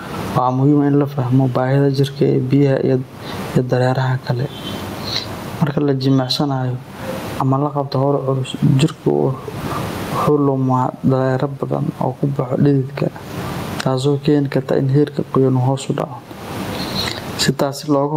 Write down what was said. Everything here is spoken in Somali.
waxaa muhiim ah in la fahmo baahida jirka ee biyaha iyo dareeraha kale. Marka la jimicsanayo ama la qabto hawl culus, jirka wuxuu lumaa dareere badan oo uu ku baxo dhididka, taasoo keeni karta in heerka qoyaan uu hoos u dhaco. Si taas looga